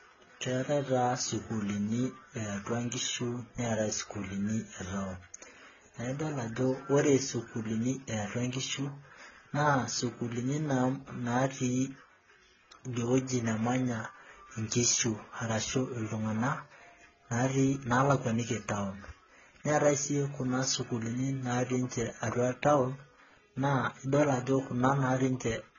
Keetae taa sukuulini yaiatua nkishu neetae sukuulini e Town naa idol ajo ore sukuulini yiayua nkishu naa sukuulini natii, idie wueji nemanya nkishu arashu iltunganak, natii naalakuaniko town neetae sii Kuna sukuulini, natii ninche atua Town naa, idol ajo Kuna natii ninche